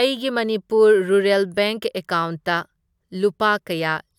ꯑꯩꯒꯤ Manipur rural bank ꯑꯦꯀꯥꯎꯟꯠꯇ ꯂꯨꯄꯥ ꯀꯌꯥ